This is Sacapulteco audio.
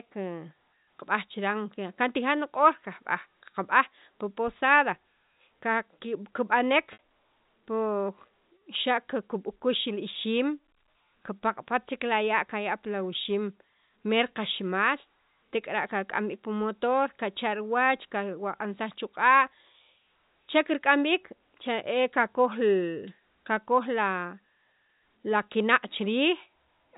qab'aj chiran qatija' niq'or qaqb'aj qaqb'aj pi posada kib'anek po xa' kib'oqux li ixiim kipaq'pat chel la ya' kaya' pi la wuxiim mer qaximaal tek'ara' kak'am b'iik pi motor kacha riwach qawaq'ansaj chu' q'a' che kirk'am b'iik cha e kakoj l kakoj la la kinaq' chi riij,